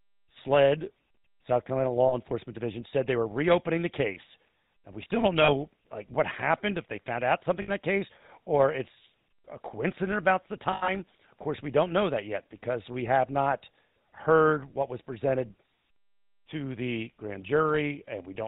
SLED, South Carolina Law Enforcement Division, said they were reopening the case. And we still don't know like what happened if they found out something that case, or it's a coincidence about the time. Of course, we don't know that yet because we have not heard what was presented to the grand jury, and we don't